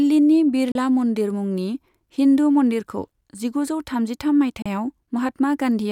दिल्लीनि बिड़ला मन्दिर मुंनि हिन्दू मन्दिरखौ जिगुजौ थामजिथाम मायथाइयाव महात्मा गान्धीआ